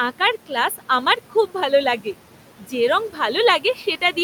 আঁকার ক্লাস আমার খুব ভালো লাগে। যে রঙ ভালো লাগে সেটা দিয়ে